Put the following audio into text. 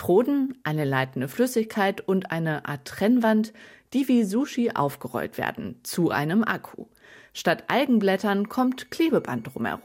Elektroden, eine leitende Flüssigkeit und eine Art Trennwand, die wie Sushi aufgerollt werden, zu einem Akku. Statt Algenblättern kommt Klebeband drumherum.